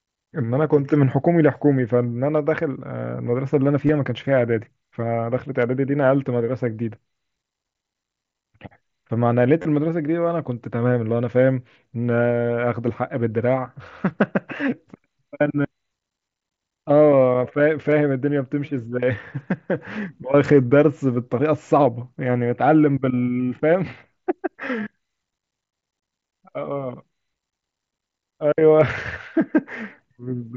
إن أنا كنت من حكومي لحكومي فإن أنا داخل آه، المدرسة اللي أنا فيها ما كانش فيها إعدادي فدخلت إعدادي دي نقلت مدرسة جديدة فمع نقلت المدرسة الجديدة وأنا كنت تمام اللي هو أنا فاهم إن آه، آخد الحق بالدراع إن- آه فا- فاهم الدنيا بتمشي إزاي واخد درس بالطريقة الصعبة يعني متعلم بالفهم آه أيوه